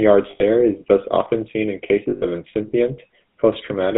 stare is thus often seen in cases of incipient post-traumatic